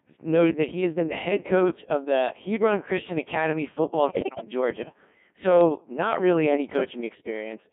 noted that he has been the head coach of the Hebron Christian Academy football team in Georgia. So, not really any coaching experience.